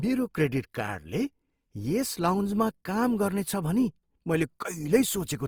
मेरो क्रेडिट कार्डले यस लाउन्जमा काम गर्नेछ भनी मैले कहिल्यै सोचेको